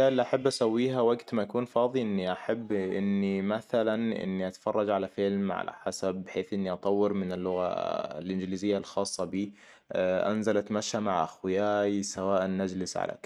اللي أحب أسويها وقت ما يكون فاضي إني أحب إني مثلاً إني أتفرج على فيلم على حسب بحيث إني أطور من اللغة الإنجليزية الخاصة بي انزل أتمشي مع اخوياي سواء نجلس على